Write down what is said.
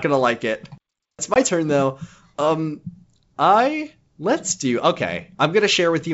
gonna like it. It's my turn though. Um, I let's do okay. I'm gonna share with you